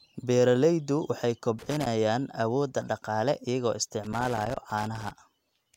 Beeraleydu waxay kobcinayaan awoodda dhaqaale iyagoo isticmaalaya caanaha.